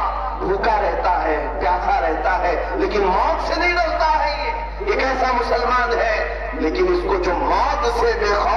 भूखा रहता है प्यासा रहता है लेकिन मौत से नहीं डरता है ये एक ऐसा मुसलमान है लेकिन इसको जो मौत से बेखौफ